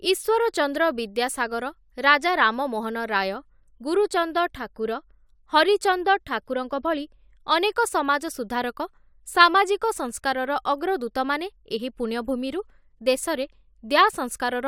ଇଶ୍ୱର ଚନ୍ଦ୍ର ବିଦ୍ୟାସାଗର, ରାଜା ରାମମୋହନ ରାୟ, ଗୁରୁଚନ୍ଦ ଠାକୁର, ହରିଚନ୍ଦ ଠାକୁରଙ୍କ ଭଳି ଅନେକ ସମାଜ ସୁଧାରକ, ସାମାଜିକ ସଂସ୍କାରର ଅଗ୍ରଦୂତମାନେ ଏହି ପୁଣ୍ୟ ଭୂମିରୁ ଦେଶରେ ଦ୍ୟା ସଂସ୍କାରର